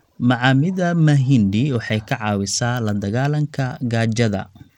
Macaamida mahindi waxay ka caawisaa la dagaallanka gaajada.